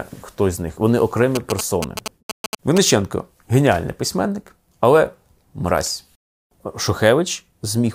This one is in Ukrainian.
хтось з них. Вони окремі персони. Винниченко геніальний письменник, але мразь. Шухевич зміг